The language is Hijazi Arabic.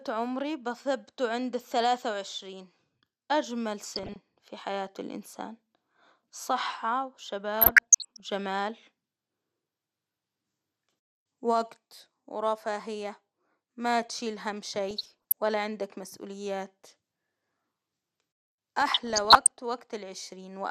عمري بثبته عند الثلاثة وعشرين، أجمل سن في حياة الإنسان، صحة وشباب جمال، وقت ، ورفاهية، ما تشيل هم شي، ولا عندك مسؤوليات، أحلى وقت -وقت العشرين